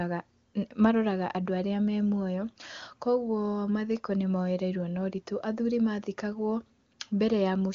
Maroraga andũ arĩa me mũoyo, koguo mathiko nĩmoereirwo na ũritũ. Athũri mathikagwo mbere ya